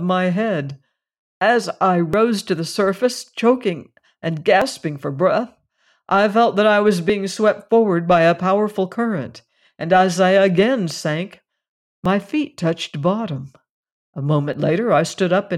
my head. As I rose to the surface, choking and gasping for breath, I felt that I was being swept forward by a powerful current, and as I again sank, my feet touched bottom. A moment later, I stood up in